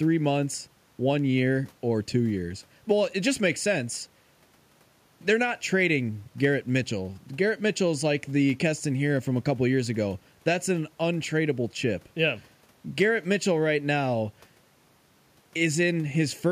three months, one year, or two years. Well, it just makes sense they're not trading Garrett Mitchell. Garrett Mitchell's like the Keston Hiura from a couple years ago. That's an untradeable chip. Yeah. Garrett Mitchell right now is in his